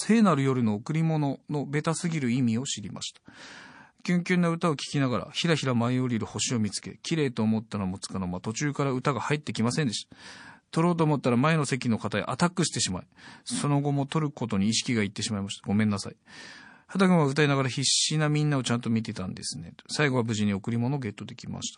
聖なる夜の贈り物のベタすぎる意味を知りましたキュンキュンな歌を聴きながらひらひら舞い降りる星を見つけ綺麗と思ったのもつかの間途中から歌が入ってきませんでした取ろうと思ったら前の席の方へアタックしてしまいその後も取ることに意識がいってしまいましたごめんなさい畑君は歌いながら必死なみんなをちゃんと見てたんですね最後は無事に贈り物をゲットできまし